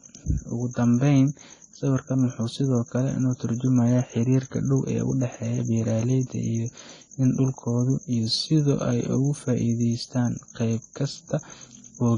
Ugu dambayn, sawirkan wuxuu sidoo kale ka tarjumayaa xiriirka dhow ee u dhexeeya beeraleyda iyo dhulkooda, iyo sida ay uga faa’iideystaan qayb kasta oo